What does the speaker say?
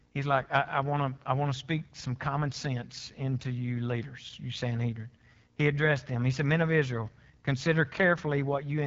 He's like, I, want to I want to speak some common sense into you leaders, you Sanhedrin. He addressed them. He said, Men of Israel, consider carefully what you